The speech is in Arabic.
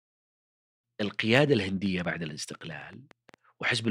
القياده الهنديه بعد الاستقلال وحزب